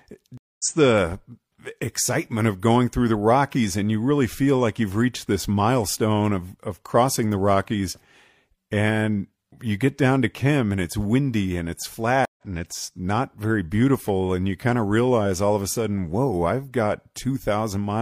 just the excitement of going through the Rockies, and you really feel like you've reached this milestone of of crossing the Rockies, and you get down to Kim, and it's windy, and it's flat, and it's not very beautiful, and you kind of realize all of a sudden, whoa, I've got two thousand miles